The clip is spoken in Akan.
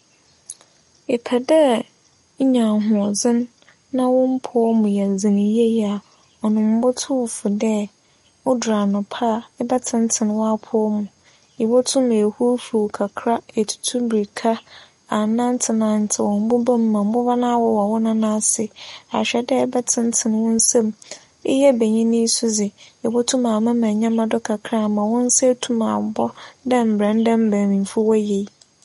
Epɛ dɛ enya ahoͻdzen na wo mpͻw mu yɛ dzen yie a, ͻno mobotu wo fo dɛ odur anapa a ebɛtsentsen w'apͻw mu. Ibotum ehuruw huruw kakra etutu mbirika anantsew nantsew mboba mu ma mboba no awowͻ wo nan ase ahwɛ dɛ ebɛtsentsen wo nsa mu. Eyɛ banyin yi so dze, ibotum amema ndzɛmba do kakra ma wo nsa etum abͻ dɛ mbrɛ ndɛ mbanyimfo wͻyɛ yi.